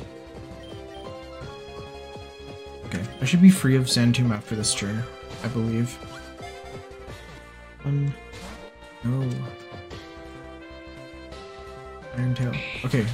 Okay, I should be free of Sand Tomb after this turn, I believe. Um, no. Iron Tail. Okay,